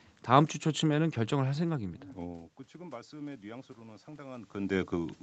다음 주 초쯤에는 결정을 할 생각입니다. 어, 그 지금 말씀의 뉘앙스로는 상당한 근데 그